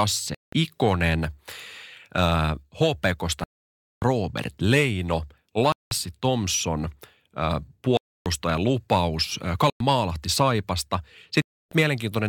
Jasse Ikonen, ö, HPKsta Robert Leino, Lassi Thompson, puolustajan lupaus, Kalle Maalahti Saipasta. Sitten mielenkiintoinen